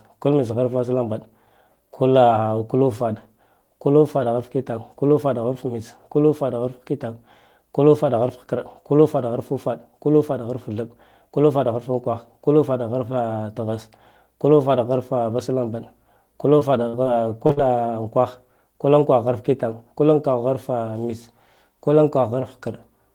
kul mits haaf vaslambad kulla kulufaɗ kulufaɗ harfa kitakw kulufaɗ har mits kulu faɗ harf kitakw kulutaɗ harf hkarɗ kulufaɗ harf thaɓɓ kulufad hart unkwah kulufad harfa thass kulutad harfa vaslambaɗe ku lufaɗ ukwa kulla uukwh kulun kwah harf kitakw kulunkwuh harf mits kulun kwah harf hkarɗ